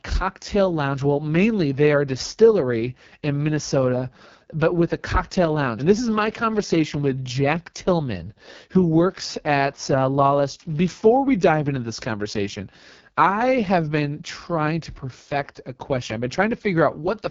cocktail lounge. Well, mainly they are a distillery in Minnesota, but with a cocktail lounge. And this is my conversation with Jack Tillman, who works at uh, Lawless. Before we dive into this conversation, I have been trying to perfect a question. I've been trying to figure out what the